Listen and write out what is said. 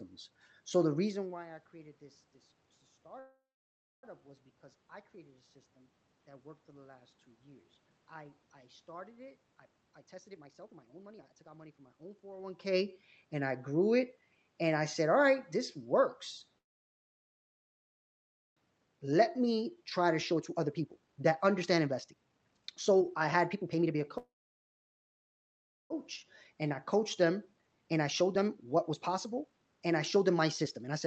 So the reason why I created this, this startup was because I created a system that worked for the last two years. I I started it. I I tested it myself with my own money. I, took out money from my own 401k and I grew it. And I said, all right, this works. Let me try to show it to other people that understand investing. So I had people pay me to be a coach and I coached them and I showed them what was possible and I showed them my system. And I said,